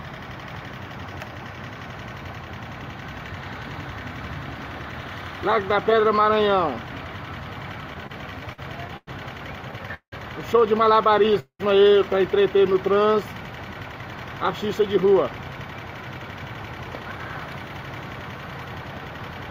Lago da Pedra Maranhão. Um show de malabarismo aí para entreter no trânsito. Artista de rua.